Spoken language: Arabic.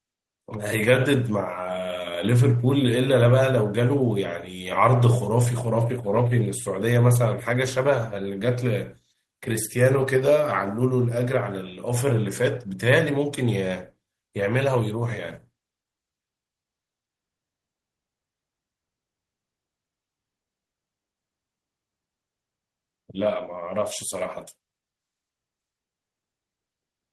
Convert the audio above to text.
هيجدد مع ليفربول الا لا بقى لو جاله يعني عرض خرافي خرافي خرافي من السعوديه مثلا حاجه شبه اللي جات لكريستيانو كده علوا له الاجر على الاوفر اللي فات بتهيألي ممكن ي- يعملها ويروح يعني لا ما اعرفش صراحه